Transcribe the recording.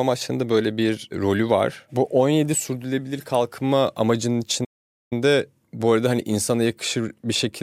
amaçlarında böyle bir rolü var. Bu 17 sürdürülebilir kalkınma amacının içinde bu arada hani insana yakışır bir